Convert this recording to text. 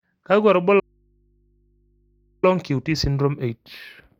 kakwa irbulabol Long QT syndrome 8?